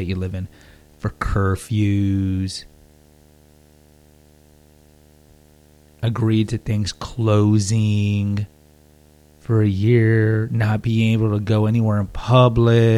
you live in, for curfews, agreed to things closing for a year, not being able to go anywhere in public,